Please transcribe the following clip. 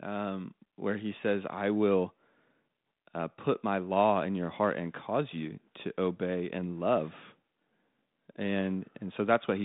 um, where he says, I will uh, put my law in your heart and cause you to obey and love. And, and so that's what